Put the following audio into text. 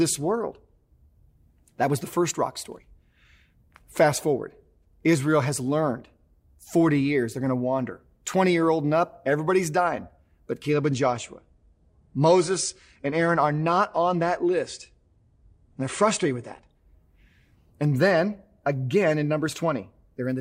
this world. That was the first rock story. Fast forward. Israel has learned 40 years, they're going to wander. 20 year old and up, everybody's dying, but Caleb and Joshua. Moses and Aaron are not on that list. And they're frustrated with that. And then again in Numbers 20, they're in the